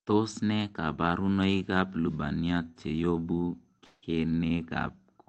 Tos nee koburonoikab Lubaniat cheyobu keneekab